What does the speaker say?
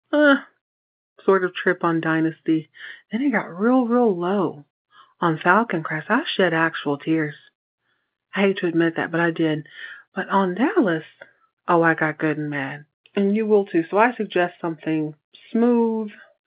uh, sort of trip on Dynasty. Then it got real, real low on Falcon Crest. I shed actual tears. I hate to admit that, but I did. But on Dallas, oh, I got good and mad. And you will too. So I suggest something smooth